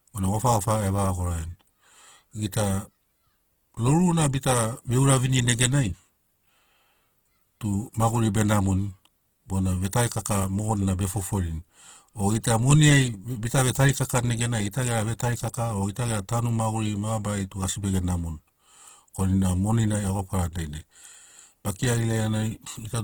Bona gofagofa e vaga goraiani. Gita loru na bita veuravinini neganai tu maguri benamoni bona vetarikaka mogonina be foforini o gita moniai bita vetarikakani o gita gera tanu maguriri mabarari asi bege namoni korana moni na e gofarani dainai. Ba kira ilailanai gita